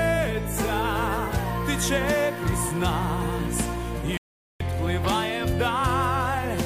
тече крізь нас і відпливає вдаль,